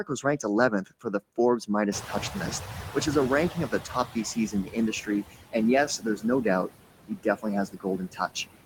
was ranked 11th for the Forbes Midas Touch list, which is a ranking of the top VCs in the industry. And yes, there's no doubt he definitely has the golden touch.